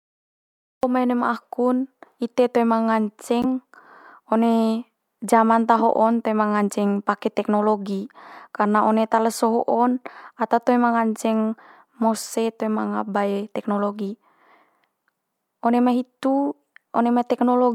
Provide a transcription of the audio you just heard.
mai ne mai aku'n, ite toe ma nganceng one zaman ta ho'on toe ma nganceng pake tekhnologi. Karna one ta leso ho'on ata toe ma nganceng mose toe manga bae tekhnologi. One mai hitu one mai tekhnologi